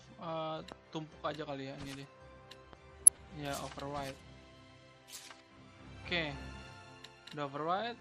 Eh, tumpuk aja kali ya. Ini deh. Ya, yeah, override okay. udah override